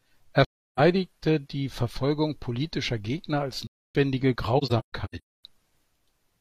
Er verteidigte die Verfolgung politischer Gegner als „notwendige Grausamkeit“.